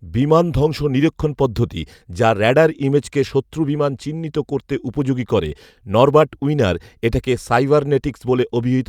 বিমান ধ্বংস নিরীক্ষণ পদ্ধতি যা রাডার ইমেজকে শত্রু বিমান চিহ্নিত করতে উপযোগী করে, নরবার্ট উইনার়় এটাকে সাইবারনেটিক্স বলে অভিহিত